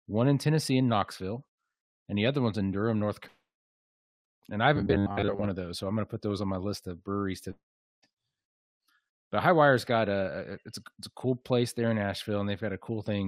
one in Tennessee in Knoxville, and the other one's in Durham, North And I haven't been to either one of those, so I'm going to put those on my list of breweries to but Hi-Wire's got a, it's a it's a cool place there in Asheville, and they've got a cool thing